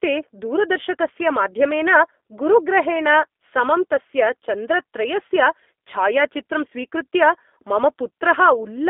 दूरदर्शकस्य माध्यमेन गुरुग्रहेण समं तस्य चन्द्रत्रयस्य च्छायाचित्रं स्वीकृत्य मम पुत्रः उल्लसितः